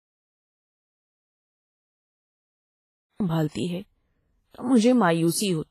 سنبھالتی ہے تو مجھے مایوسی ہوتی